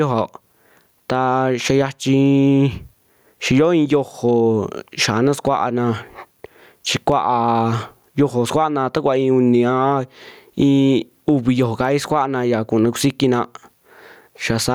xiyoo, ta xaa xiachii xaa yoo i'i yiojo xaana sukuaana, chi kua'a yiojo sakuaana ta kuvaa i'i uni a i'i uvi xiojokaii kasuaana xia ku'una kusikina, ya